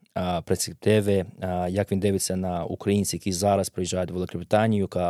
перспективи, як він дивиться на українців, які зараз приїжджають в Великобританію, яка